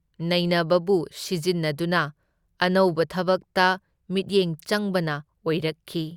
ꯅꯩꯅꯕꯕꯨ ꯁꯤꯖꯤꯟꯅꯗꯨꯅ ꯑꯅꯧꯕ ꯊꯕꯛꯇ ꯃꯤꯠꯌꯦꯡ ꯆꯪꯕꯅ ꯑꯣꯏꯔꯛꯈꯤ꯫